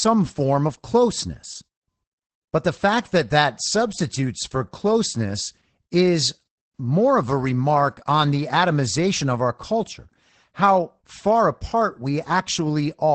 some form of closeness. But the fact that that substitutes for closeness is more of a remark on the atomization of our culture, how far apart we actually